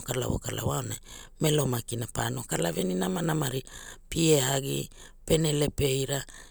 kalavo kalavo aonai melo makina pono kalaveni namanama ria pie agi, pene lepei ira